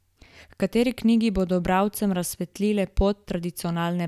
H kateri knjigi bodo bralcem razsvetlile pot tradicionalne